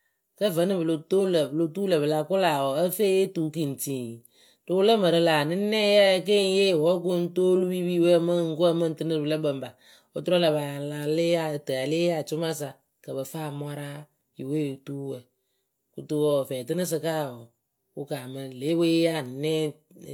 kǝ́ vǝ́nɨŋ pɨ lo toŋ lǝ̈ pɨ lo tuu lǝ̈ pɨ la kʊla wǝǝ ǝ fɨ eyee tuu kiŋtiŋ rɨ wɨlǝ mǝrǝ lä anɨnɛye e keŋ yee wǝ́ o koŋ toolu pipiwǝ we ǝ mɨŋ ko ǝ mɨŋ tɨnɨ rɨ pɨlǝ kpǝŋ pa oturu a la pa yaa la lée yee ǝ tɨ a lée yee acʊmasa kɨ ǝ pǝ fɨ amwara yɨ we otuu wǝ kɨto wǝǝ fɛɛtɨnɨsɩkaa wǝǝ wɨ kaamɨ le epǝ we yee anɨnɛ